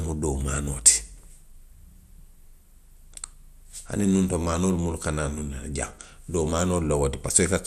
lemu doo maanoo ti. Hani nuŋ to, maanoolu munnu ka naa jaŋ, doo maanoolu loŋ wolu ti parisiko i ka